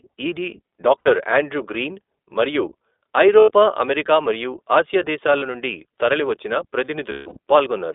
ED doctor Andrew Green మరియు ఐరోపా, America మరియు ఆసియా దేశాల నుండి తరలి వచ్చిన ప్రతినిధులు పాల్గొన్నారు.